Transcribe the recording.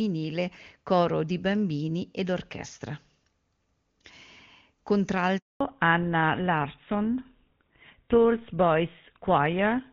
femminile, coro di bambini ed orchestra. Contralto Anna Larsson, Tolls Boys Choir